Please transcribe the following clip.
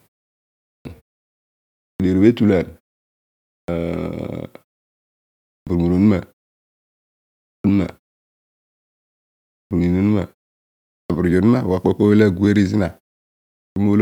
ode eriom etulon to obolo onuma onuma nabruniin onuma. na onuma. koiy koiy le agueery zina molobhir